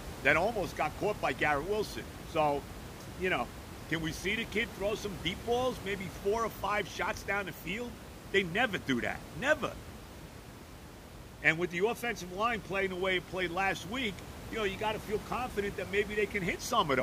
that almost got caught by Garrett Wilson. So, you know, can we see the kid throw some deep balls, maybe four or five shots down the field? They never do that. Never. And with the offensive line playing the way it played last week, you know, you got to feel confident that maybe they can hit some of